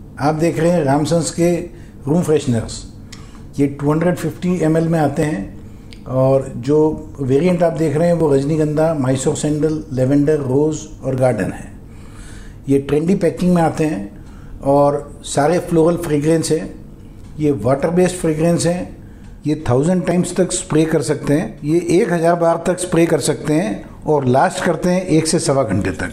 आप देख रहे हैं रामसंस के रूम फ्रेशनर्स ये 250 एम में आते हैं और जो वेरिएंट आप देख रहे हैं वो रजनीगंधा माइसोर सैंडल लेवेंडर रोज़ और गार्डन है ये ट्रेंडी पैकिंग में आते हैं और सारे फ्लोरल फ्रेगरेंस हैं ये वाटर बेस्ड फ्रेगरेंस हैं ये थाउजेंड टाइम्स तक स्प्रे कर सकते हैं ये एक हज़ार बार तक स्प्रे कर सकते हैं और लास्ट करते हैं एक से सवा घंटे